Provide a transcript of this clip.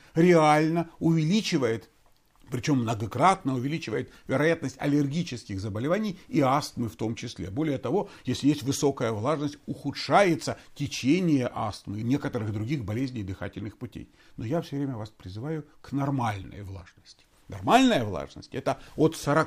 реально увеличивает причем многократно увеличивает вероятность аллергических заболеваний и астмы в том числе. Более того, если есть высокая влажность, ухудшается течение астмы и некоторых других болезней дыхательных путей. Но я все время вас призываю к нормальной влажности. Нормальная влажность – это от